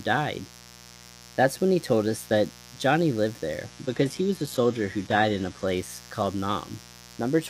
died. That's when he told us that Johnny lived there because he was a soldier who died in a place called Nam. Number